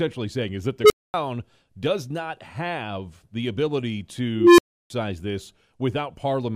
essentially saying is that the crown does not have the ability to exercise this without Parliament